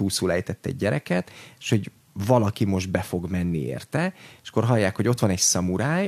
túlszul ejtett egy gyereket, és hogy valaki most be fog menni érte, és akkor hallják, hogy ott van egy szamuráj,